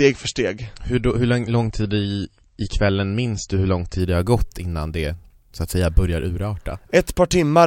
för steg. Hur, då, hur lång, lång tid i, i kvällen minns du hur lång tid det har gått innan det så att säga börjar urarta? Ett par timmar